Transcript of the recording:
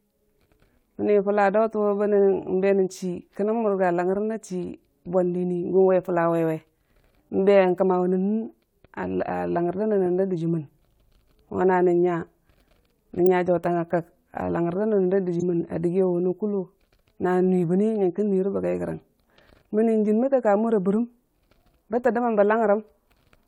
mənni fulla a daurən wʊ kən be nən chi kənən murga hangngər a chi bwo dənni kən wai fulla waie n'be kəməvenən nəng a hangngər da nən nən daa dəjɨɨmmən mo na nən nya jautang nga kak a langngər da nən da dəjɨɨmmən dəggi ya wune kʊlə na nui bənne yəngkə nui bə gai gəri m,ənni jən bətə ka mura bərəm bə to dəmmən bə hangngərəm